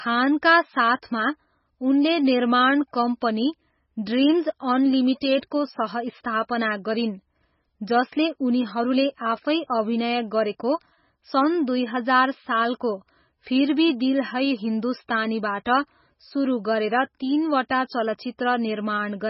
खानका साथमा, उनले निर्माण कम्पनी ड्रिम्ज अनलिमिटेडको सहस्थापना गरिन्, जसले उनीहरूले आफै अभिनय गरेको सन् दुई हजार सालको फिर भी दिल है हिन्दुस्तानीबाट सुरु गरेर तिनवटा चलचित्र निर्माण